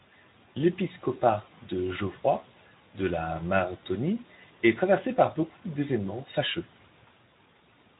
L'épiscopat de Geoffroy de La Marthonie est traversé par beaucoup d'événements fâcheux.